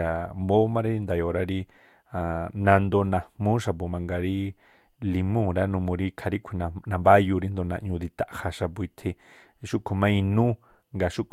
Ngaa̱ mbóó má rí nda̱yo̱o̱ rá rí nandoo najmúu̱ xa̱bu̱ mangaa rí limúu̱ rá numuu rí ikhaa ríꞌkhui̱ nambáyuu ríndoo̱ naꞌñuu díta̱ꞌja̱ xa̱bu̱ ithi, xúꞌkhu̱ má inúú, ngaa̱ xúꞌkhu̱